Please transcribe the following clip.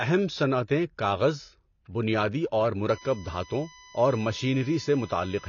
اہم صنعتیں کاغذ، بنیادی اور مرکب دھاتوں اور مشینری سے متعلق